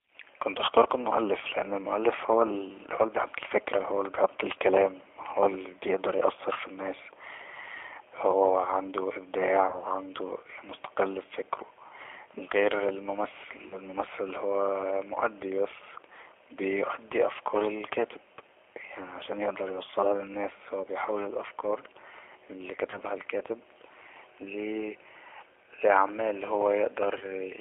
كنت هختار اكون مألف لأن المؤلف هو ال هو اللي بيحط الفكرة هو اللي بيحط الكلام هو اللي بيقدر يأثر في الناس هو عنده إبداع وعنده يعني مستقل ب فكره غير الممثل الممثل هو مؤدي بس بيؤدي أفكار الكاتب يعني علشان يقدر يوصلها للناس هو بيحول الافكار اللي كتبها الكاتب لي لأعمال هو يقدر